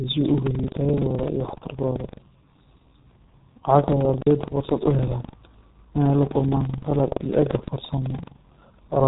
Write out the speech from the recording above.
si uu u hubiyo tayadooda iyo waxtarkooda. Waxa kale oo ay ardeydu fursad u helaan in ay la kulmaan qalab iyo agab farsamo oo